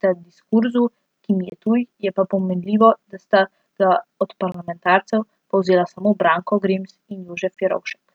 diskurzu, ki mi je tuj, je pa pomenljivo, da sta ga od parlamentarcev povzela samo Branko Grims in Jožef Jerovšek.